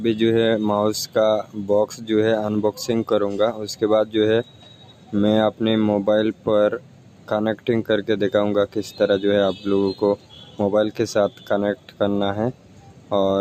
अभी जो है माउस का बॉक्स जो है अनबॉक्सिंग करूँगा उसके बाद जो है मैं अपने मोबाइल पर कनेक्टिंग करके दिखाऊंगा किस तरह जो है आप लोगों को मोबाइल के साथ कनेक्ट करना है और